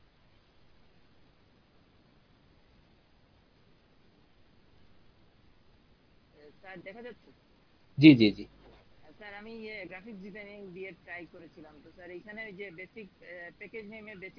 জি জি জি স্যার আমি গ্রাফিক্স ইয়ে ডিজাইনিং দিয়ে ট্রাই করেছিলাম তো স্যার এখানে যে বেসিক প্যাকেজ নেমে বেসিক